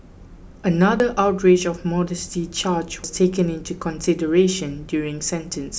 another outrage of modesty charge was taken into consideration during sentencing